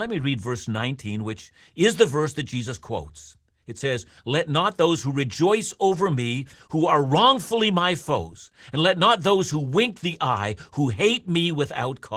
let me read verse 19, which is the verse that Jesus quotes. It says, Let not those who rejoice over me, who are wrongfully my foes, and let not those who wink the eye, who hate me without